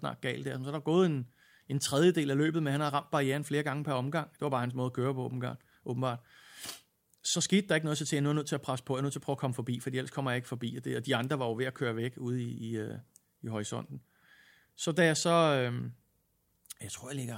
snart galt der. Så er der gået en, en tredjedel af løbet, men han har ramt barrieren flere gange per omgang. Det var bare hans måde at køre på, åbenbart. åbenbart. Så skete der ikke noget, så til jeg nu er nødt til at presse på, jeg er nødt til at prøve at komme forbi, for ellers kommer jeg ikke forbi. Og, det, og de andre var jo ved at køre væk ude i, i, øh, i horisonten. Så da jeg så, øh, jeg tror, jeg ligger